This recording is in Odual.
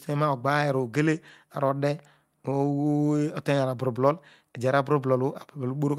terra egloayogh ogele sapa ode idiara ourubolo obho ursoro